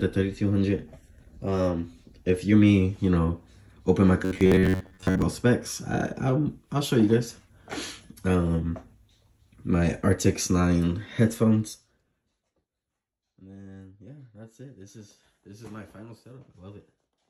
to 3200 um if you me you know open my computer talk about specs i I'll, I'll show you guys um my Arctis 9 headphones and then yeah that's it this is this is my final setup i love it